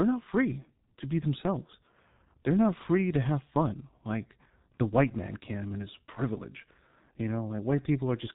not free to be themselves. They're not free to have fun like the white man can and his privilege. You know, like white people are just